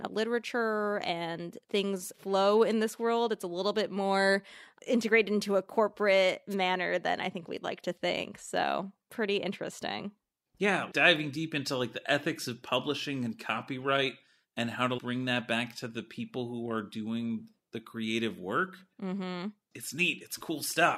of literature and things flow in this world, it's a little bit more integrated into a corporate manner than I think we'd like to think. So, pretty interesting. Yeah, diving deep into like the ethics of publishing and copyright and how to bring that back to the people who are doing the creative work. Mm-hmm. It's neat. It's cool stuff.